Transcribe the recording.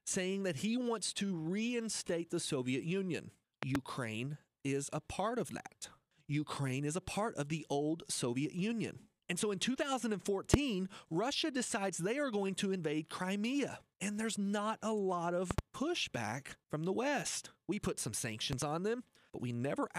saying that he wants to reinstate the Soviet Union. Ukraine is a part of that. Ukraine is a part of the old Soviet Union. And so in 2014, Russia decides they are going to invade Crimea. And there's not a lot of pushback from the West. We put some sanctions on them, but we never